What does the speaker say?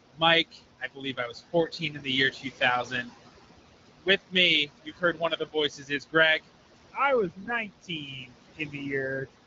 Mike. I believe I was 14 in the year 2000. With me, you've heard one of the voices is Greg. I was 19 in the year